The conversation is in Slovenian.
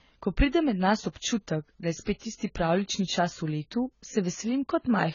Ko pride med nas občutek, da je spet tisti pravljični čas v letu, se veselim kot